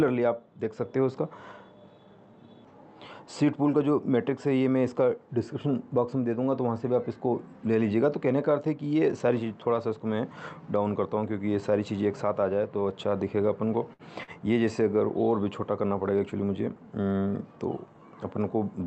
similarly आप देख सकते हो उसका सीट पूल का जो मैट्रिक्स है ये मैं इसका डिस्क्रिप्शन बॉक्स में दे दूंगा तो वहाँ से भी आप इसको ले लीजिएगा तो कहने का अर्थ है कि ये सारी चीज़ थोड़ा सा इसको मैं डाउन करता हूँ क्योंकि ये सारी चीज़ें एक साथ आ जाए तो अच्छा दिखेगा अपन को ये जैसे अगर और भी छोटा करना पड़ेगा एक्चुअली मुझे तो अपन को